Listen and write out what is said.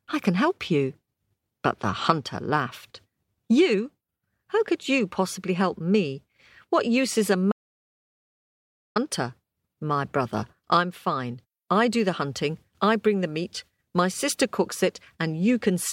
I can help you. But the hunter laughed. You? How could you possibly help me? What use is a man hunter? My brother, I'm fine. I do the hunting, I bring the meat, my sister cooks it, and you can